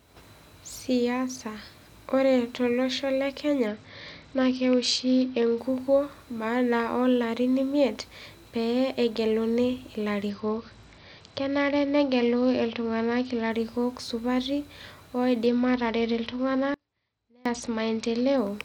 Siasa Ore tolosho lekenya, naa keoshi enkukuo baada oolarin imiet, pee egeluni ilarikok. Kenare negelu iltung'anak ilarikok supati oiidim aatarek iltung'anak, neas maendeleo,